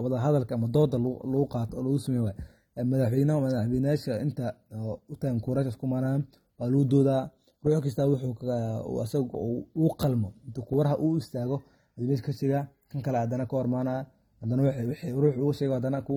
wadahalka amah dooda lagu Qatoh lagu sameeyoh waye madaxweyna inta utgan kurayasha isku imanayan walagu dootha ruxkasto waxu asagau qalmo oo istago Aya mesha kasheeygayan kangale hadana ka hor imanayan waxu ruux u sheekho